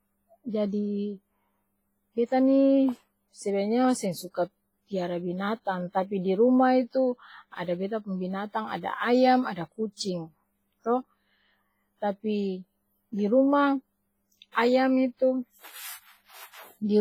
jadi beta ni, sebenarnya seng suka piara binatang, tapi di ruma itu ada beta pung binatang ada ayam, ada kucing to, tapi, di ruma, ayam itu di